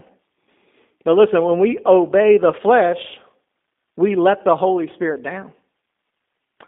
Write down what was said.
But listen, when we obey the flesh, we let the Holy Spirit down.